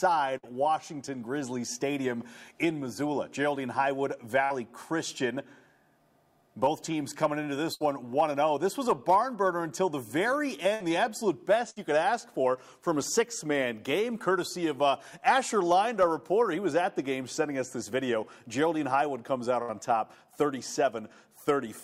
inside Washington Grizzlies Stadium in Missoula. Geraldine Highwood Valley Christian both teams coming into this one 1 0. This was a barn burner until the very end, the absolute best you could ask for from a six man game, courtesy of uh, Asher lined our reporter. He was at the game sending us this video. Geraldine Highwood comes out on top 37 35.